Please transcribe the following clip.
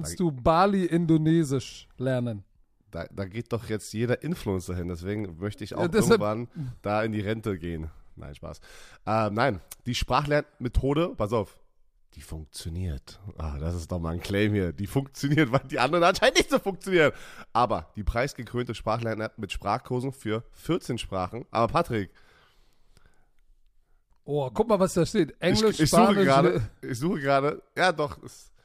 du Bali Indonesisch lernen? Da, da geht doch jetzt jeder Influencer hin. Deswegen möchte ich auch ja, irgendwann da in die Rente gehen. Nein, Spaß. Äh, nein, die Sprachlernmethode, pass auf, die funktioniert. Ah, das ist doch mal ein Claim hier. Die funktioniert, weil die anderen anscheinend nicht so funktionieren. Aber die preisgekrönte Sprachlern-App mit Sprachkursen für 14 Sprachen. Aber Patrick, Oh, guck mal, was da steht. Englisch, ich, ich Spanisch. Suche grade, äh. ich suche gerade. Ja, doch. Ist,